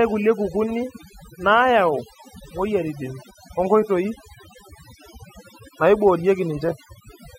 kulie kukuni naayau moyiaritin o nkoitoi naaiborieki ninche.